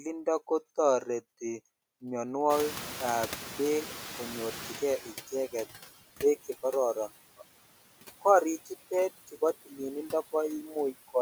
tililindo ko toreti mionwogikab berk konyorchikei icheget beek che kororon korichutet chubo tolilindo ko imuch ko